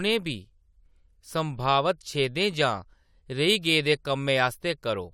कु'नें बी संभावत छेदें जां रेही गेदे कम्में आस्तै करो।